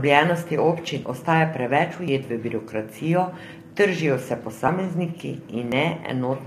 razdrobljenosti občin ostaja preveč ujet v birokracijo, tržijo se posamezniki, in ne enotna